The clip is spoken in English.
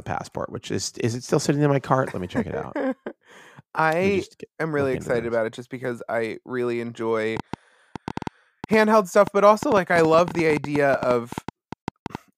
passport which is is it still sitting in my cart let me check it out i am really excited about it just because i really enjoy handheld stuff, but also like I love the idea of